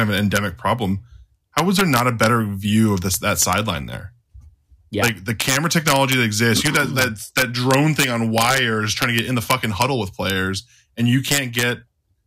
of an endemic problem. How was there not a better view of this that sideline there? Yeah. Like the camera technology that exists, you have that that that drone thing on wires trying to get in the fucking huddle with players, and you can't get